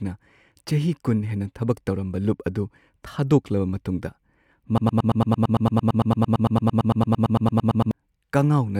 ꯆꯍꯤ ꯲꯰ ꯍꯦꯟꯅ ꯊꯕꯛ ꯇꯧꯔꯝꯕ ꯂꯨꯞ ꯑꯗꯨ ꯊꯥꯗꯣꯛꯂꯕ ꯃꯇꯨꯡꯗ, ꯀꯉꯥꯎꯅꯗꯨꯅ